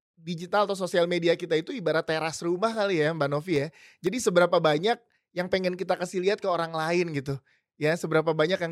digital atau sosial media kita itu ibarat teras rumah kali ya Mbak Novi ya. Jadi seberapa banyak yang pengen kita kasih lihat ke orang lain gitu. Ya, seberapa banyak yang